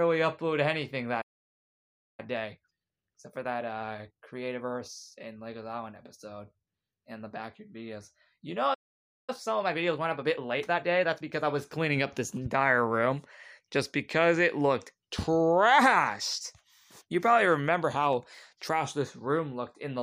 really upload anything that day. Except for that uh, Creativerse and Legos Island episode in the back videos. You know, some of my videos went up a bit late that day. That's because I was cleaning up this entire room just because it looked trashed. You probably remember how trash this room looked in the